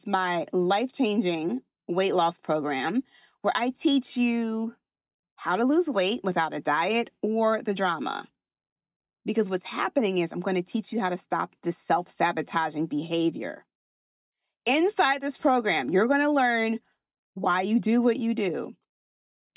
my life changing weight loss program where I teach you how to lose weight without a diet or the drama. Because what's happening is I'm going to teach you how to stop this self sabotaging behavior. Inside this program, you're going to learn why you do what you do.